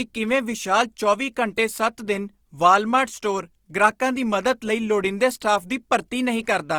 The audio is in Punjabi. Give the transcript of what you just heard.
ਕਿਵੇਂ ਇਹ ਵਿਸ਼ਾਲ ਚੌਵੀਂ ਘੰਟੇ ਸੱਤ ਦਿਨ ਵਾਲਮਾਰਟ ਸਟੋਰ ਗ੍ਰਾਹਕਾਂ ਦੀ ਮਦਦ ਲਈ ਲੋੜੀਂਦੇ ਸਟਾਫ ਦੀ ਭਰਤੀ ਨਹੀਂ ਕਰਦਾ